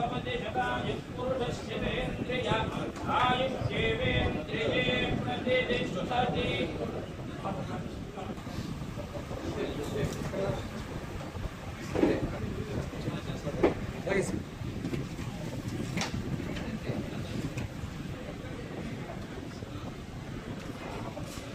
भवति शतायुःपुरुषस्य वेन्द्रिय आयुष्येवेन्द्रिये प्रतिदिशुसति